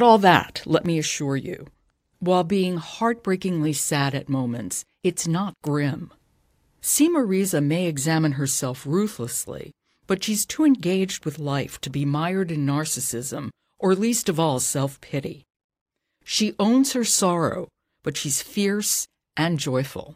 all that, let me assure you, while being heartbreakingly sad at moments, it's not grim. Seema Reza may examine herself ruthlessly, but she's too engaged with life to be mired in narcissism or least of all self pity. She owns her sorrow, but she's fierce and joyful.